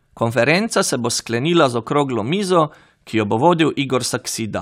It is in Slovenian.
Konferenca se bo sklenila z okroglo mizo, ki jo bo vodil Igor Saksida.